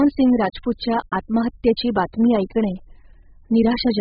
सिंग राजपूतच्या आत्महत्येची बातमी ऐकणे निराशाजनक